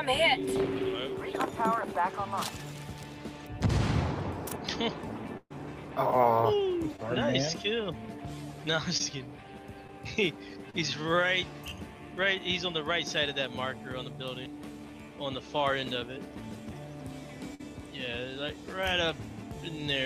I'm hit! Recon tower is back online. oh, nice man. kill. No, I'm just kidding. He, he's right, right, he's on the right side of that marker on the building, on the far end of it. Yeah, like right up in